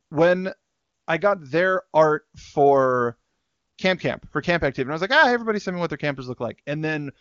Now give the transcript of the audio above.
when I got their art for camp camp for camp activity. And I was like, ah, everybody send me what their campers look like. And then